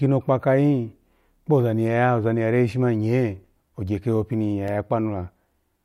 kinokpa kagihi kpoza ni ga, re ishi mani nye, ogye keho pini ni ya ya kpanula,